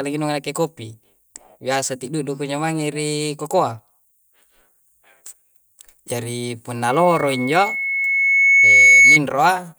etalanginunga nakke kopi. Biasa tiddu'du kunjo mange riii kokoa. Jari punna lohoroi injo, eemminro'a